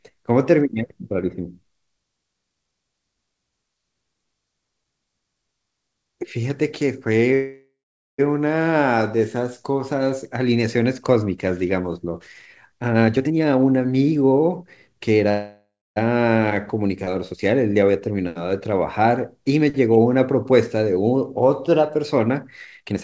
¿Cómo terminé? Rarísimo. Fíjate que fue una de esas cosas, alineaciones cósmicas, digámoslo. Ah, yo tenía un amigo que era comunicador social, él ya había terminado de trabajar y me llegó una propuesta de u- otra persona que